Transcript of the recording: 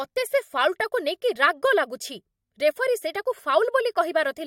ମତେ ସେ ଫାଉଲ୍‌ଟାକୁ ନେଇକି ରାଗ ଲାଗୁଛି! ରେଫରୀ ସେଇଟାକୁ ଫାଉଲ୍ ବୋଲି କହିବାର ଥିଲା